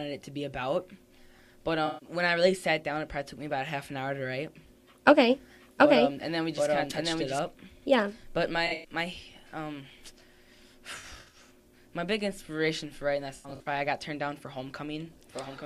it to be about. But um, when I really sat down, it probably took me about half an hour to write. Okay. But um, and then we just kind of touched it up. Yeah. But my my um, my big inspiration for writing that song was probably I got turned down for homecoming for a homecoming